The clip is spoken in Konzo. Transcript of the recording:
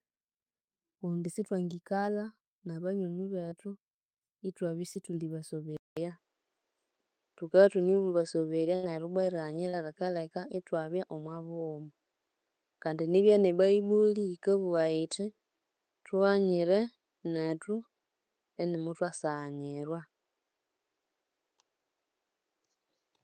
kundi sithwangikalha n'abanywani bethu ithwabya isithulibasoberaya, thukabya ithunemubasoberya neryo ibbwa erighanyira likaleka ithwabya omwabughuma, kandi nibya n'ebayibuli yikabugha yithi thughanyire nethu inimuthwashaghanyirwa.